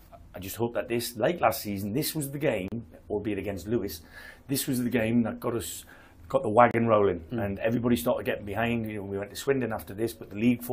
I just hope that this, late last season, this was the game, albeit against Lewes, this was the game that got us got the wagon rolling mm. and everybody started getting behind. You know, we went to Swindon after this, but the league